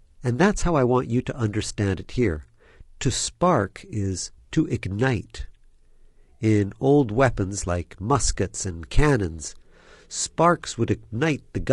And that's how I want you to understand it here. To spark is to ignite. In old weapons like muskets and cannons, sparks would ignite the